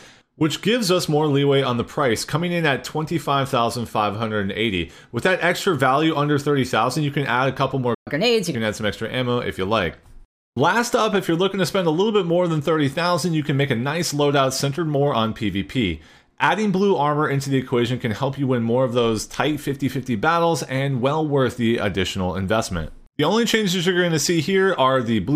which gives us more leeway on the price, coming in at 25580 With that extra value under 30000 you can add a couple more grenades, you can add some extra ammo if you like. Last up, if you're looking to spend a little bit more than 30,000, you can make a nice loadout centered more on PvP. Adding blue armor into the equation can help you win more of those tight 50-50 battles and well worth the additional investment. The only changes you're going to see here are the blue